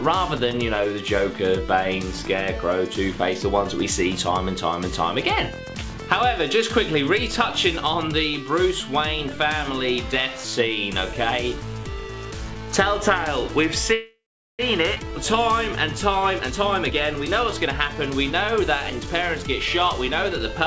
rather than, you know, the Joker, Bane, Scarecrow, Two-Face, the ones that we see time and time and time again. However, just quickly, retouching on the Bruce Wayne family death scene, okay? Telltale, we've seen it, time and time and time again. We know what's going to happen. We know that his parents get shot. We know that the